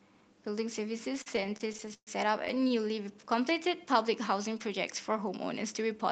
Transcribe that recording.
building services centres set up at newly completed public housing projects for home owners to report